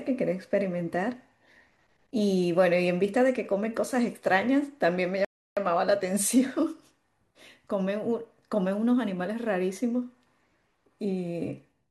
que quería experimentar. Y bueno, y en vista de que comen cosas extrañas, también me llamaba la atención. Comen, u- comen unos animales rarísimos. Y